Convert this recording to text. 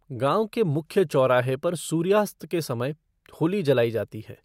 गांव के मुख्य चौराहे पर सूर्यास्त के समय होली जलाई जाती है।